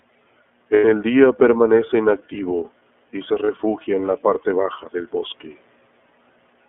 En el día permanece inactivo y se refugia en la parte baja del bosque.